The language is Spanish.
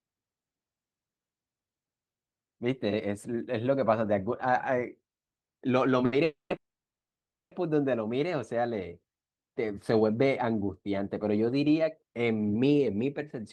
¿Viste? Es, es lo que pasa. de algún- a- a- lo, lo mires por donde lo mires, o sea, le, te- se vuelve angustiante, pero yo diría, en mí, en mi percepción,